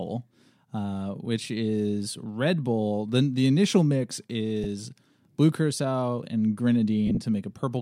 owl, uh, which is Red Bull. Then the initial mix is blue curacao and grenadine to make a purple